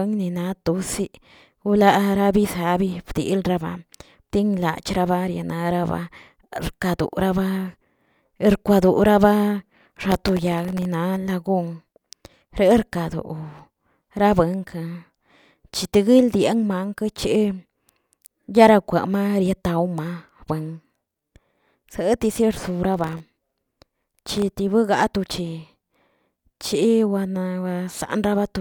ni natosi wlara bisa bi bdilraba tinlachyebayra nara ba, axkadoraba, erkwadoraba, xatoyag ninalgon gerkadon rabuenkaꞌ chitiguildian man wiche yarakwama ritawma segueti sirsabra chitibigato chi- chiwana wasanrabatobi